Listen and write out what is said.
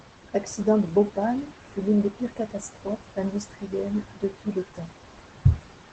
L’accident de Bhopal fut l’une des pires catastrophes industrielles de tous les temps.